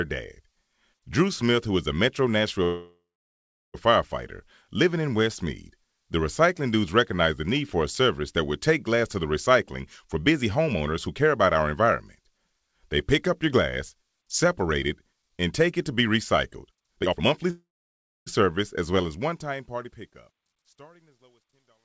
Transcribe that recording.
dad. Drew Smith, who is a Metro Nashville firefighter living in West Meade. The recycling dudes recognize the need for a service that would take glass to the recycling for busy homeowners who care about our environment. They pick up your glass, separate it, and take it to be recycled. They offer monthly service as well as one time party pickup, starting as low as $10 per month. All